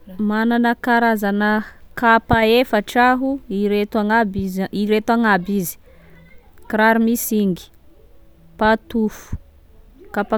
Manana karazana kapa efatra aho, ireto agnaby izy a, ireto agnaby izy: kiraro misingy, patofo, kapa